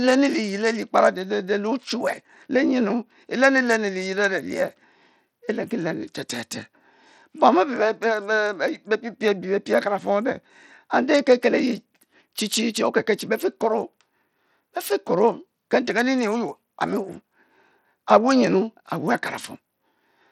lemu liyel ali kpara de de de, le nyum, e'lenu lenu lyel are lieh e'lenki lenu leh teh teh bom abeh beh beh be piepie akarafuom abeh ande e'kekel eyi chi chi chi okekel che befi kuro behfi kuro kenten keninin oyuor ami wuh a wuh nyinu awah akarafuom